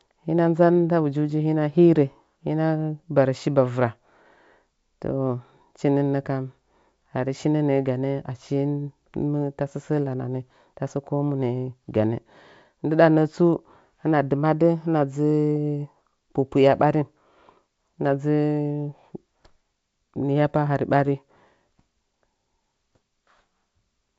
hinəa nzan nda ujiujim hinəa hirə hinəa nəangi a shaagu ndilan nətsu hunəa nzan nda ujiujim hinəa hirə hinəa barə shi bavtra toh htchinin nəka hari shinə nə’ə ganə achi hin mi tasə səə lanənə ta sə komu nə’ə ganə ndidan nətsu hinəa ditmadi hinəa dzi pupu’ua ɓarin hinəa dzi nu nith yapa hari ɓari.